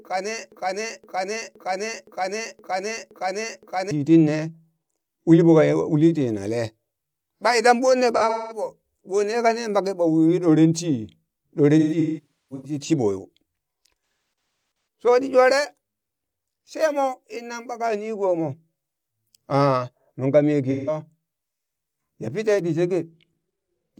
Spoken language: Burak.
ti tinne uliɓo ka uli ti yianale, ɓa idan ɓo ne ɓakwe ɓo ɓo neka neen ɓake ɓo wi ɗorenti, ɗorenti ka whishit shiɓoyo shoti jware shemo inna ɓaka nigomo nungka mi ya pite ti sheke